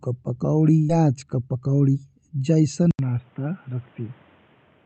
का पकोड़ी, प्याज का पकोड़ी जइसन नाश्ता रखती।